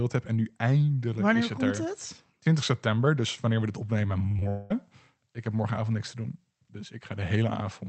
heb. En nu eindelijk is het komt er. Het? 20 september, dus wanneer we dit opnemen, morgen. Ik heb morgenavond niks te doen. Dus ik ga de hele avond